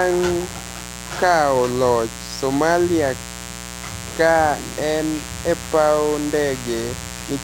banig' kawo loch Somalia ka eni e paw nidege